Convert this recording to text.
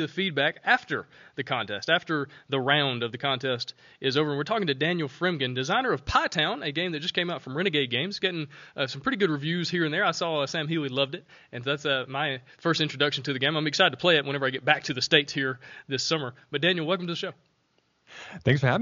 the feedback after the contest, after the round of the contest is over. And we're talking to Daniel Fremgen, designer of Pie Town, a game that just came out from Renegade Games, getting uh, some pretty good reviews here and there. I saw uh, Sam Healey loved it, and that's uh, my first introduction to the game. I'm excited to play it whenever I get back to the States here this summer. But, Daniel, welcome to the show. Thanks for having